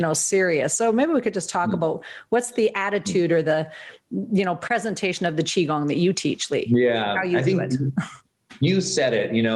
know serious so maybe we could just talk mm-hmm. about what's the hmm. attitude or the you know presentation of the qigong that you teach lee yeah how you I do think- it you said it, you